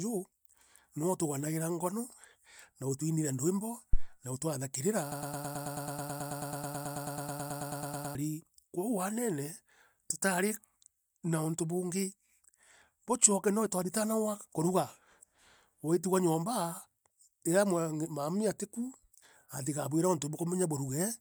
nowe uteganaira ngonno nautwinivu ndwimbo na utwatha kiira uukari kwou